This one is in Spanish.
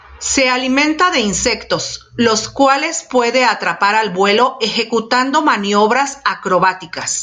Se alimenta de insectos, los cuales puede atrapar al vuelo ejecutando maniobras acrobáticas.